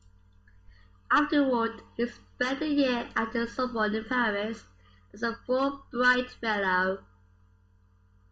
Afterward, he spent a year at the Sorbonne, in Paris, as a Fulbright Fellow.